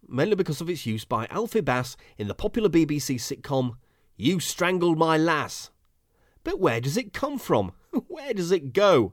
mainly because of its use by Alfie Bass in the popular BBC sitcom You Strangled My Lass. But where does it come from? Where does it go?